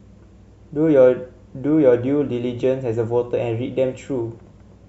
do your do your due diligence as a voter and read them through